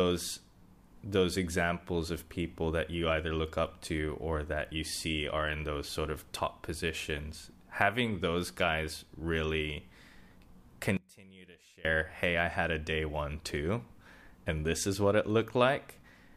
those those examples of people that you either look up to or that you see are in those sort of top positions, having those guys really continue to share, hey, I had a day one too, and this is what it looked like